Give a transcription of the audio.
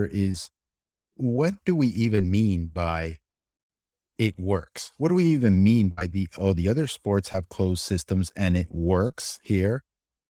is what do we even mean by it works? What do we even mean by the oh the other sports have closed systems and it works here?